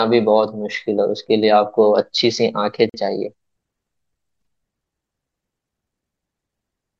भी बहुत मुश्किल है उसके लिए आपको अच्छी सी आंखें चाहिए